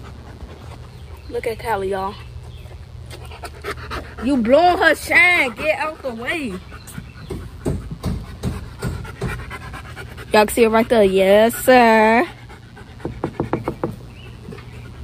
Look at Callie, y'all. You blowing her shine. Get out the way. Y'all see it right there. Yes, sir.